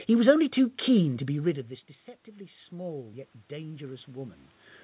He was only too keen to be rid of this deceptively small yet dangerous woman,